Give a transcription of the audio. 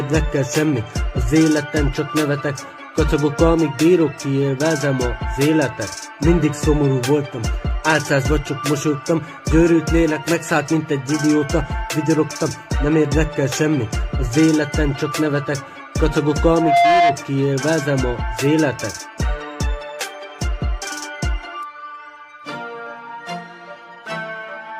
érdekel semmi, az életem csak nevetek, kacagok, amíg bírok, kiélvezem az életet. Mindig szomorú voltam, álcázva csak mosolyogtam, győrült lélek megszállt, mint egy idióta, vigyorogtam, nem érdekel semmi, az életem csak nevetek, kacagok, amíg bírok, kiélvezem az életet.